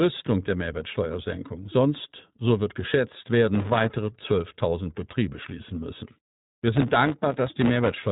Entfristung der Mehrwertsteuersenkung. Sonst, so wird geschätzt werden, weitere 12.000 Betriebe schließen müssen. Wir sind dankbar, dass die